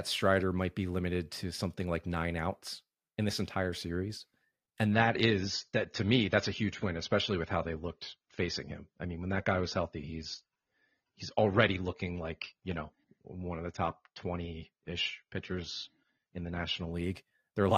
Strider might be limited to something like nine outs in this entire series and that is that to me that's a huge win especially with how they looked facing him i mean when that guy was healthy he's he's already looking like you know one of the top 20-ish pitchers in the national league there are a lot